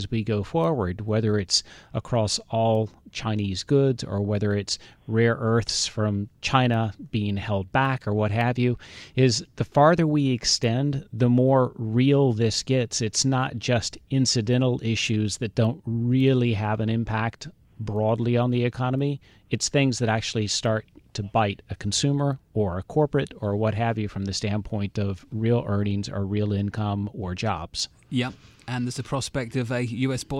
we go forward, whether it's across all Chinese goods or whether it's rare earths from China being held back or what have you, is the farther we extend, the more real this gets. It's not just incidental issues that don't really have an impact broadly on the economy. It's things that actually start to bite a consumer or a corporate or what have you from the standpoint of real earnings or real income or jobs. Yep. And there's the prospect of a US